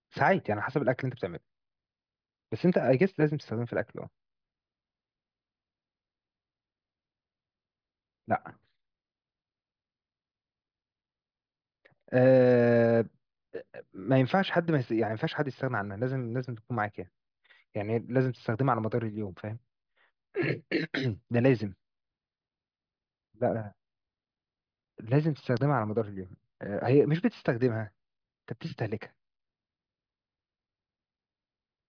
ساعات يعني حسب الاكل اللي انت بتعمله بس انت اجس لازم تستخدمه في الاكل اه لا آه ما ينفعش حد ما يست... يعني ما ينفعش حد يستغنى عنها لازم لازم تكون معاك يعني يعني لازم تستخدمها على مدار اليوم فاهم ده لازم لا لازم تستخدمها على مدار اليوم آه، هي مش بتستخدمها انت بتستهلكها